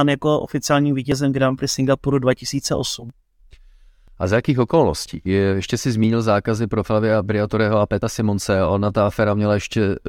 jako oficiálním vítězem Grand Prix Singapuru 2008. A za jakých okolností? Je, ještě si zmínil zákazy pro Flavia Briatoreho a Peta Simonce. Ona ta aféra měla ještě e,